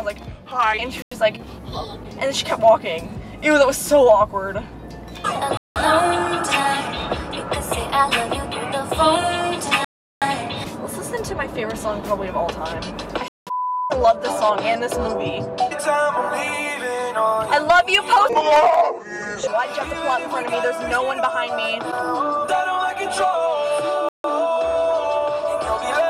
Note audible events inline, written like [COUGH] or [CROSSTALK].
I was like, hi. And she was like, [GASPS] and then she kept walking. Ew, that was so awkward. Let's listen to my favorite song probably of all time. I love this song and this movie. I love you, Post. Why'd you have to plot in front of me? There's no one behind me. Are